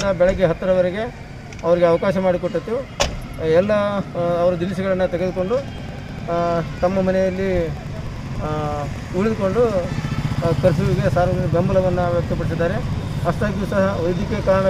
ಬೆಳಗ್ಗೆ ಹತ್ತರವರೆಗೆ ಅವರಿಗೆ ಅವಕಾಶ ಮಾಡಿಕೊಟ್ಟಿತ್ತು ಎಲ್ಲ ಅವರ ದಿನಸಿಗಳನ್ನು ತೆಗೆದುಕೊಂಡು ತಮ್ಮ ಮನೆಯಲ್ಲಿ ಉಳಿದುಕೊಂಡು ಕರ್ಫ್ಯೂಗೆ ಸಾರ್ವಜನಿಕ ಬೆಂಬಲವನ್ನು ವ್ಯಕ್ತಪಡಿಸಿದ್ದಾರೆ ಅಷ್ಟಾಗಿಯೂ ಸಹ ವೈದ್ಯಕೀಯ